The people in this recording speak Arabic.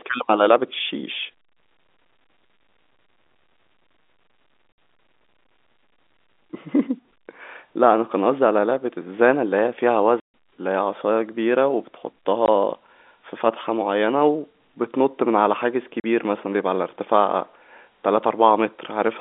بتتكلم على لعبة الشيش لا انا كان قصدي على لعبة الزانة اللي هي فيها وثب اللي هي عصاية كبيرة وبتحطها في فتحة معينة وبتنط من على حاجز كبير مثلا بيبقى على ارتفاع 3 4 متر عارفها